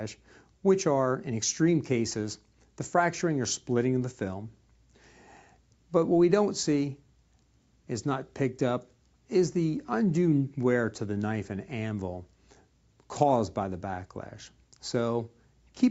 which are, in extreme cases, the fracturing or splitting of the film. But what we don't see is not picked up is the undue wear to the knife and anvil caused by the backlash. So keep